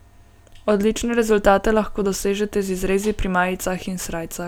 Odlične rezultate lahko dosežete z izrezi pri majicah in srajcah.